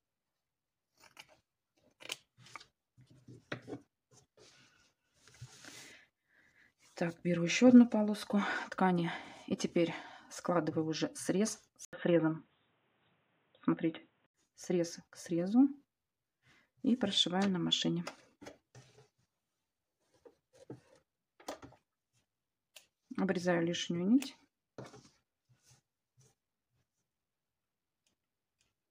Так, беру еще одну полоску ткани и теперь складываю уже срез со срезом. Смотрите, срез к срезу и прошиваю на машине. Обрезаю лишнюю нить.